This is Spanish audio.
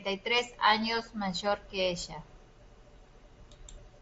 y tres años mayor que ella.